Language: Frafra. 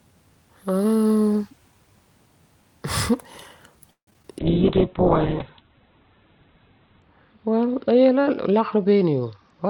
Mm, yire puan, la yese la fu lagefɔ beene yoo. Fu san